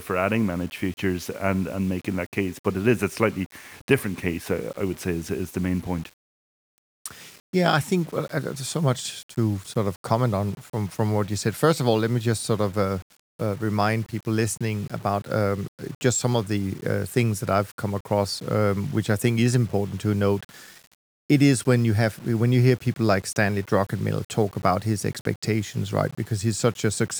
for adding managed futures and, and making that case. But it is a slightly different case, I, I would say, is, is the main point. Yeah, I think well, there's so much to sort of comment on from, from what you said. First of all, let me just sort of uh, uh, remind people listening about um, just some of the uh, things that I've come across, um, which I think is important to note it is when you have when you hear people like Stanley Druckenmiller talk about his expectations, right? Because he's such a